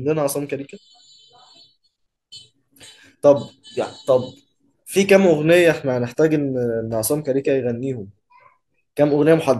لنا عصام كاريكا طب يا طب في كام اغنيه احنا هنحتاج ان ان عصام كاريكا يغنيهم كام اغنيه